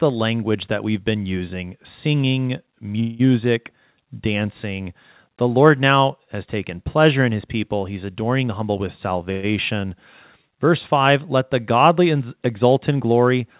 the language that we've been using singing, music, dancing. The Lord now has taken pleasure in his people, he's adorning the humble with salvation. Verse 5 Let the godly exult in glory,